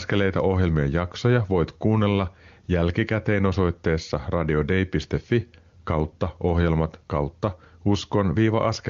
askeleita ohjelmien jaksoja voit kuunnella jälkikäteen osoitteessa radiodei.fi kautta ohjelmat kautta uskon-askeleita.